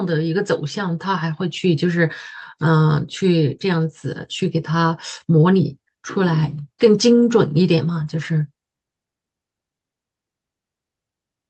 的一个走向，他还会去就是嗯、呃去这样子去给他模拟出来，更精准一点嘛，就是。